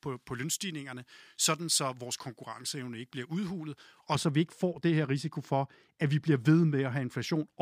på, på lønstigningerne, sådan så vores konkurrenceevne ikke bliver udhulet, og så vi ikke får det her risiko for, at vi bliver ved med at have inflation